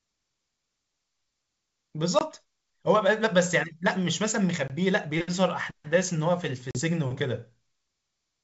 بالظبط هو ب- لا بس يعني لا مش مثلا مخبيه لا بيظهر احداث ان هو في في السجن وكده